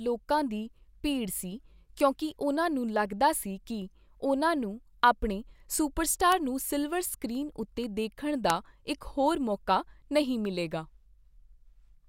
ਲੋਕਾਂ ਦੀ ਭੀੜ ਸੀ ਕਿਉਂਕਿ ਉਨ੍ਹਾਂ ਨੂੰ ਲੱਗਦਾ ਸੀ ਕਿ ਉਨ੍ਹਾਂ ਨੂੰ ਆਪਣੇ ਸੁਪਰਸਟਾਰ ਨੂੰ ਸਿਲਵਰ ਸਕ੍ਰੀਨ ਉੱਤੇ ਦੇਖਣ ਦਾ ਇੱਕ ਹੋਰ ਮੌਕਾ ਨਹੀਂ ਮਿਲੇਗਾ।